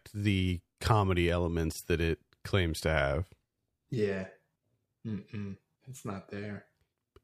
the comedy elements that it claims to have. Yeah. Mm-mm. It's not there.